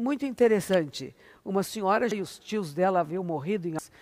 muito interessante, uma senhora e os tios dela haviam morrido em